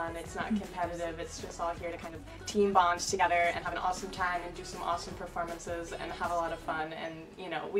It's not mm-hmm. competitive. It's just all here to kind of team bond together and have an awesome time and do some awesome performances and have a lot of fun. And, you know, we